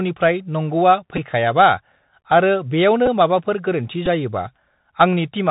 गोजौनिफ्रायनो नंगौआ फैखायाबा आरो बेयावनो माबाफोर गोरोन्थि जायोबा आंनि